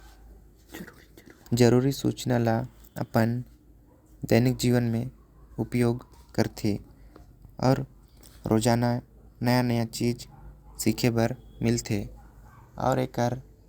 जरूरी सूचना न अपन दैनिक जीवन में उपयोग करती। आऊ रोजाना नया नया चीज सीखे बार मिलते। ओर एकर